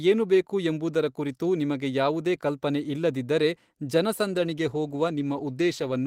ಏನು ಬೇಕು ಎಂಬುದರ ಕುರಿತು ನಿಮಗೆ ಯಾವುದೇ ಕಲ್ಪನೆ ಇಲ್ಲದಿದ್ದರೆ, ಜನಸಂದಣಿಗೆ ಹೋಗುವ ನಿಮ್ಮ ಉದ್ದೇಶವನ್ನು